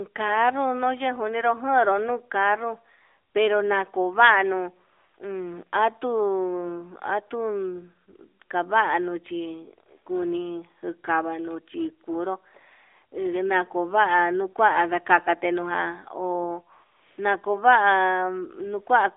carru nuyenro kuniro jonró carro pero nakuvanu, uun atuu atuu kavanuu chí kuni kukanuu chikunru eguena kova'a nukua katenua ho nakuva kukua